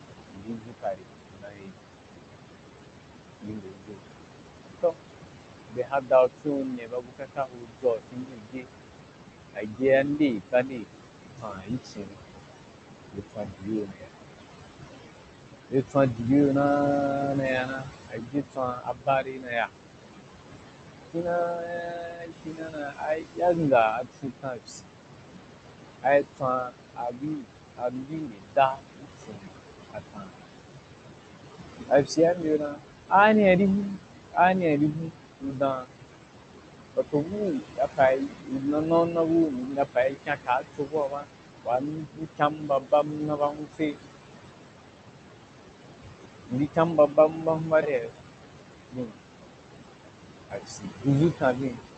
ndi zuka re udan aie, ku ri nde gu dzo, toh bye hadda gu ba tswin ne katta bu ge nde ho dzo a fin ndu gye, a gye ba nde bande tswan gî cin’a ma, bye tswa dī bye gi yo na’i yo. Bye tswan di bye gi yo na’a na ya na, abgye tswan ba de na ya, kiina’a kina na ya ai ya mbya cin tan afyi, ai tswan a du an du’i nde da’i gi cin a tan afyi, afyi a mbye gu dan, a a ani ari hun a ani hun, ku dan, wato bu apa u nana bu a pa ri kyan-ka’a a cho bu wa ba wa mikyan ba ban na ba hun sai, m’ai kyan ba ban ba base vin afyin du zu tan vin, au